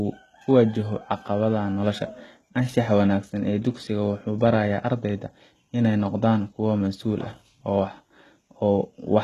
uu ku wajahayo caqabadaha nolosha. Anshaxa wanaagsan ee dugsiga wuxuu barayaa ardayda inay noqdaan kuwo masuul ka ah